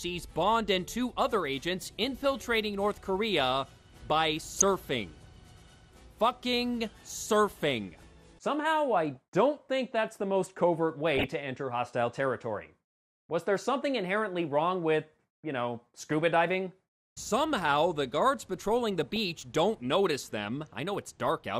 sees Bond and two other agents infiltrating North Korea by surfing. Fucking surfing. Somehow, I don't think that's the most covert way to enter hostile territory. Was there something inherently wrong with, you know, scuba diving? Somehow, the guards patrolling the beach don't notice them. I know it's dark out,